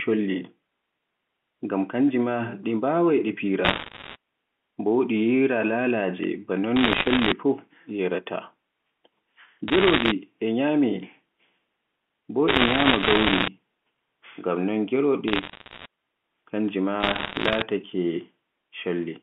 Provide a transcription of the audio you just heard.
cholli ngam kanji ma ɗi mbawai ɗi firaa, boo ɗi yeraa laalaje ba noono cholli fuf yeraata. Geloɗe e nyame, bo e nyama gauri ngam non geroɗe lataake cholli.